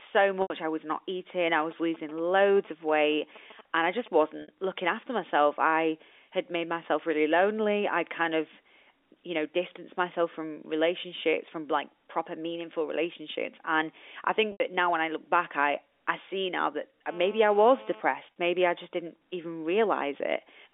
so much. I was not eating. I was losing loads of weight. And I just wasn't looking after myself. I had made myself really lonely. I'd kind of, you know, distanced myself from relationships, from like proper meaningful relationships. And I think that now when I look back, I I see now that uh, maybe I was depressed. Maybe I just didn't even realize it.